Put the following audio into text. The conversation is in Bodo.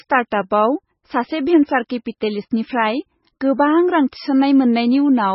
स्टार्टआपआव सासे भेन्सार केपिटेलिस्टनिफ्राय गोबां रां थिसन्नाय मोन्नायनि उनाव